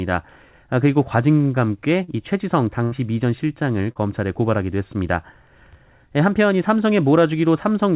아, 그리고 과징감께 이 최지성 당시 미전 실장을 검찰에 고발하기도 했습니다. 예, 한편 이 삼성의 몰아주기로 삼성